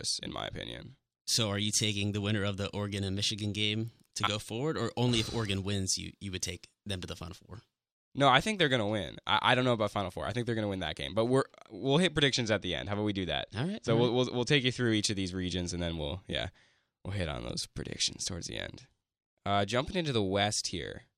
in my opinion. So are you taking the winner of the Oregon and Michigan game to go forward, or only if Oregon wins, you you would take them to the Final Four? No, I think they're gonna win. I, I don't know about Final Four. I think they're gonna win that game, but we're we'll hit predictions at the end. How about we do that? All right. So we right. We'll, we'll we'll take you through each of these regions, and then we'll yeah we'll hit on those predictions towards the end. Uh, jumping into the West here,